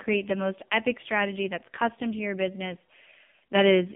create the most epic strategy that's custom to your business that is